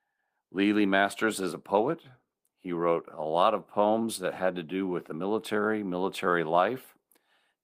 Lee LeMasters is a poet, he wrote a lot of poems that had to do with the military, military life,